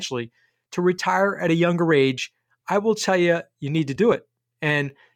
to retire at a younger age, I will tell you you need to do it. And